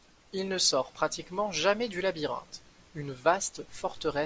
Il ne sort pratiquement jamais du Labyrinthe, une vaste forteresse